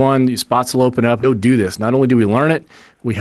one. These spots will open up, go do this. Not only do we learn it, we